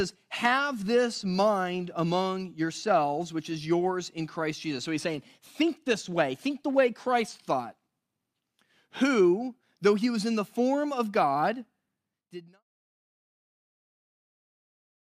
says, Have this mind among yourselves, which is yours in Christ Jesus. So he's saying, Think this way, think the way Christ thought, who, though he was in the form of God, did not count equality with God a